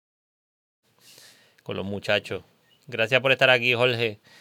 con Jonathan, con los muchachos. Gracias por estar aquí, Jorge.